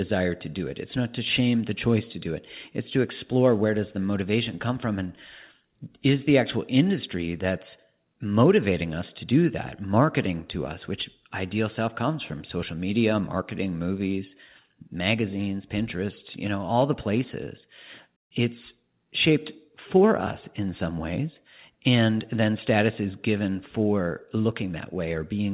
desire to do it. It's not to shame the choice to do it. It's to explore where does the motivation come from and is the actual industry that's motivating us to do that, marketing to us, which ideal self comes from social media, marketing, movies, magazines, Pinterest, you know, all the places. It's shaped for us in some ways. And then status is given for looking that way or being